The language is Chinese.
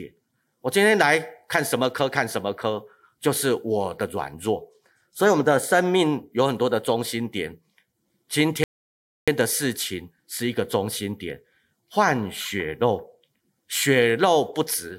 点。我今天来看什么科，看什么科，就是我的软弱。所以，我们的生命有很多的中心点。今天的事情。是一个中心点，换血肉，血肉不值，